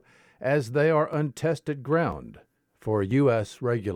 as they are untested ground for U.S.